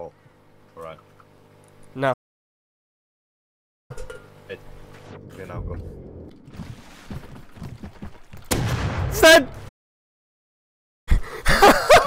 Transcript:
Oh, alright. No. It. Okay, now go. Stand!